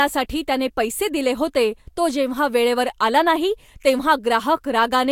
मालासाठी त्याने पैसे दिले होते तो जेव्हा वेळेवर आला नाही तेव्हा ग्राहक रागाने